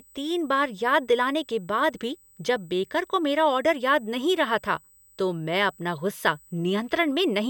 तीन बार याद दिलाने के बाद भी जब बेकर को मेरा ऑर्डर याद नहीं रहा था तो मैं अपना गुस्सा नियंत्रण में नहीं